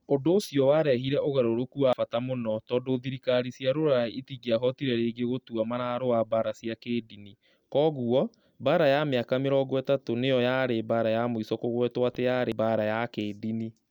Ũndũ ũcio warehire ũgarũrũku bata mũno, tondũ thirikari cia Rũraya itingĩahotire rĩngĩ gũtua mararũa mbaara cia kĩĩndini. Kwoguo, Mbaara ya Mĩaka Mĩrongo Ĩtatũ nĩ yo yarĩ mbaara ya mũico kũgwetwo mbaara ya kĩĩndini.